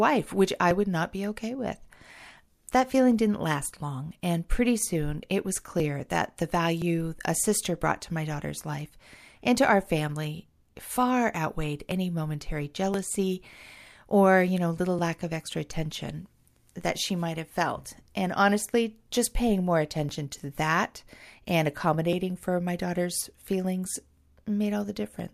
wife, which I would not be okay with. That feeling didn't last long, and pretty soon it was clear that the value a sister brought to my daughter's life and to our family far outweighed any momentary jealousy or, you know, little lack of extra attention that she might have felt. And honestly, just paying more attention to that and accommodating for my daughter's feelings made all the difference.